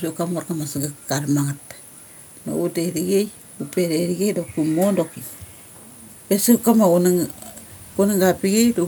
sava kamorta ma sagek ka thum ma ngeth. Da ut tai thi chai upe thai thi chai da upe doki umo doki pe sak nama chunang, kunangga vapi ai da ngo